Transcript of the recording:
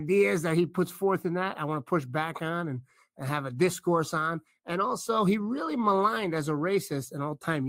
ideas that he puts forth in that, I want to push back on and, and have a discourse on. And also, he really maligned as a racist an all time